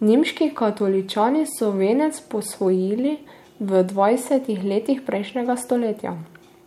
Nemški katoličani so venec posvojili v dvajsetih letih prejšnjega stoletja.